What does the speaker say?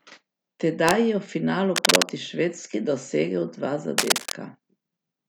Tedaj je v finalu proti Švedski dosegel dva zadetka.